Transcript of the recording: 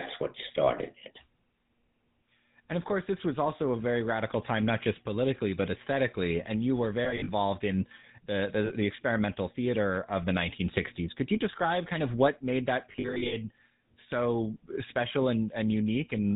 That's what started it. And of course, this was also a very radical time, not just politically but aesthetically. And you were very involved in the the, the experimental theater of the 1960s. Could you describe kind of what made that period so special and, and unique, and